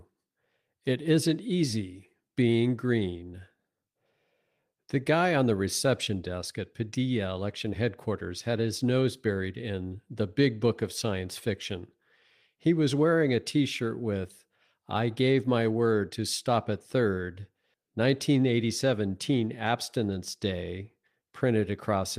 It Isn't Easy Being Green. The guy on the reception desk at Padilla Election Headquarters had his nose buried in the big book of science fiction. He was wearing a t shirt with, I gave my word to stop at third, 1987 Teen Abstinence Day, printed across